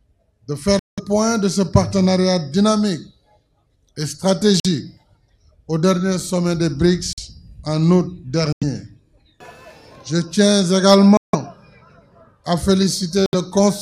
de faire point de ce partenariat dynamique et stratégique au dernier sommet des BRICS en août dernier. Je tiens également à féliciter le